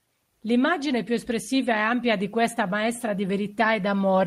L'immagine più espressiva e ampia di questa maestra di verità e d'amore